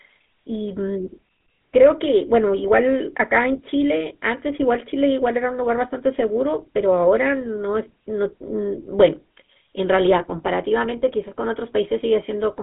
Y mm, creo que, bueno, igual acá en Chile, antes igual Chile igual era un lugar bastante seguro, pero ahora no es, no, mm, bueno, en realidad comparativamente quizás con otros países sigue siendo